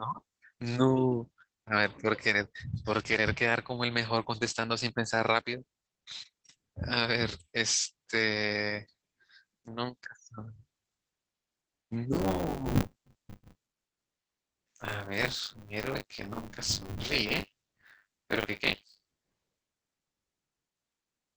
¿no? No. A ver, por querer, por querer quedar como el mejor contestando sin pensar rápido. A ver, este, nunca. son- No. A ver, un héroe que nunca sonríe, pero que qué?